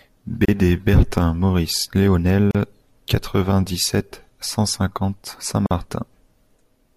BD BERTIN MAURICE LEONEL, quatre-vingt-dix-sept, cent cinquante Saint Martin